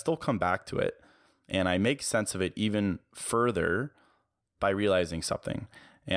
still come back to it and I make sense of it even further by realizing something. And